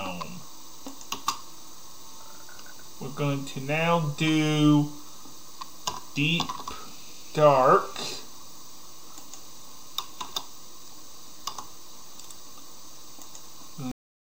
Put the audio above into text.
We're going to now do deep dark. I'm going